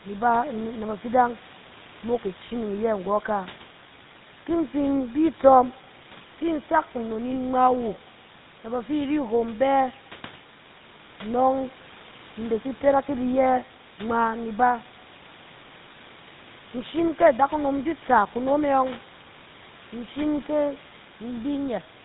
ni ba na bafidan mok ishining iyɛ nggɔ ka. Kin in fin bi tsɔm, ki in sak nnon in ngma wuk, na ba fi ri hom bɛ nɔng in da ki tɛrɛk iyɛ ngma ni ba. In shim ke adakunom di tsɛ kunom e yɔng, in shim ke in bi nyes